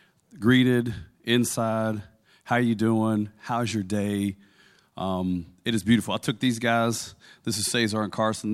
Greeted inside. How you doing? How's your day? Um, it is beautiful. I took these guys. This is Cesar and Carson.